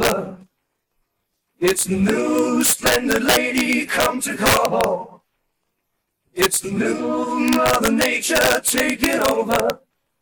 over. It's the new splendid lady come to call. It's the new Mother Nature taking over.